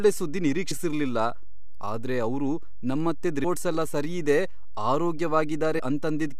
ಸುದ್ದಿ ನಿರೀಕ್ಷಿಸಿರ್ಲಿಲ್ಲ. ಆದ್ರೆ ಅವ್ರು ನಮ್ಮತ್ತೆದ್ ರಿಪೋರ್ಟ್ಸೆಲ್ಲ ಸರಿಯಿದೆ, ಆರೋಗ್ಯವಾಗಿದಾರೆ ಅಂತಂದಿದ್